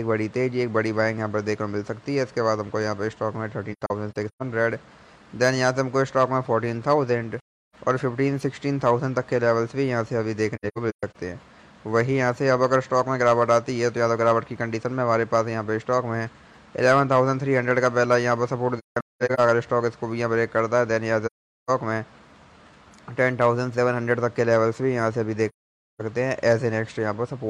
बड़ी तेज़ी एक बड़ी बाइंग यहाँ पर देखने को मिल सकती है इसके बाद हमको यहाँ पर स्टॉक में thirteen thousand six hundred then यहाँ से हमको स्टॉक में फोर्टीन थाउजेंड और फिफ्टीन सिक्सटीन थाउजेंड तक के लेवल्स भी यहाँ से अभी देखने को मिल सकते हैं वही यहाँ से अब अगर स्टॉक में गिरावट आती है तो या तो गिरावट की कंडीशन में हमारे पास यहाँ पे स्टॉक में एलेवन थाउजेंड थ्री हंड्रेड का पहला यहाँ पर सपोर्ट देखने को मिलेगा अगर स्टॉक इसको भी यहाँ ब्रेक करता है दैन या स्टॉक में टेन थाउजेंड सेवन हंड्रेड तक के लेवल्स भी यहाँ से अभी देखने सकते हैं एज ए नेक्स्ट यहाँ पर सपोर्ट